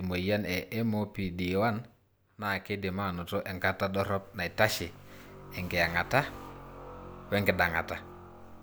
emoyian e MOPD1 na kindim anoto enkata dorop naitashe enkiyangata (apnea) wenkidangata.